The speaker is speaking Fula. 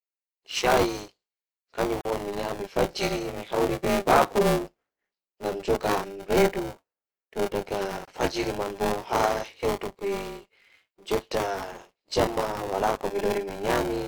sembe, saafaraaji, e feere baasal sooyre e puccu ɗoo njondii e saafaraaji. Ko ɓurɗe noon